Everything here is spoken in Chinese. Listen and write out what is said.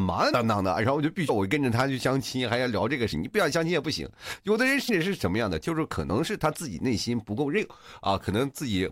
满当当的，然后我就必须要我跟着她去相亲，还要聊这个事情。你不想相亲也不行。有的人甚至是什么样的，就是可能是他自己内心不够认定啊，可能自己